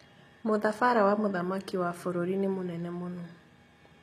Mũthabara wa mũthamaki wa bũrũri nĩ mũnene mũno